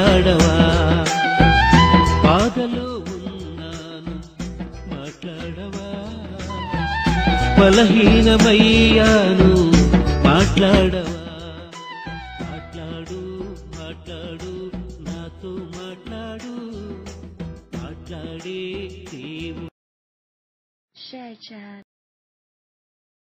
మాట్లాడవా బాధలో ఉన్నాను మాట్లాడవా బలహీనమయ్యాను మాట్లాడవా మాట్లాడు మాట్లాడు నాతో మాట్లాడు మాట్లాడే దేవుడు 设着。